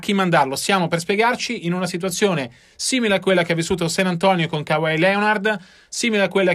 chi mandarlo. Siamo per spiegarci in una situazione simile a quella che ha vissuto San Antonio con Kawhi Leonard, simile a quella